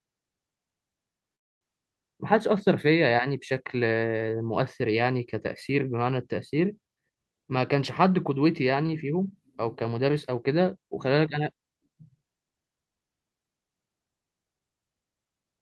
ما حدش اثر فيا يعني بشكل آه، مؤثر يعني كتأثير بمعنى التأثير ما كانش حد قدوتي يعني فيهم او كمدرس او كده وخلي بالك انا